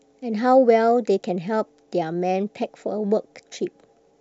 and how well they can help their men pack for A work trip